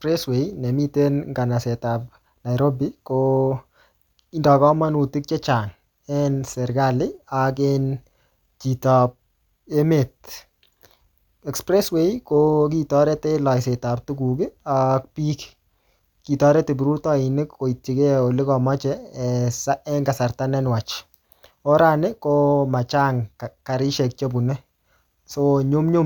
expressway, ne miten en kanasetab Nairobi, ko tindoi kamanutik chechang en serikali, ak en chitop emet. Expressway, ko kitoret en laiset ap tuguk ak biik. Kitoret kiprutoinik koitchikei ole kamache, en kasarta ne nwach. Orani ko machang karisiek chebune. So nyumnyumitu